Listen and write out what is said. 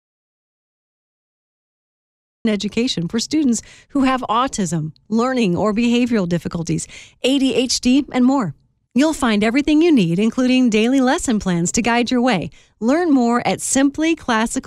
education for students who have autism, learning or behavioral difficulties, ADHD, and more. You'll find everything you need, including daily lesson plans to guide your way. Learn more at simplyclassical.com.